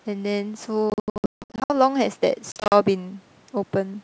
and then so how long has that store been open